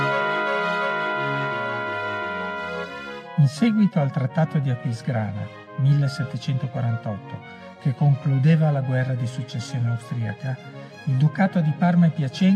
In seguito al Trattato di Aquisgrana, 1748, che concludeva la guerra di successione austriaca, il Ducato di Parma e Piacenza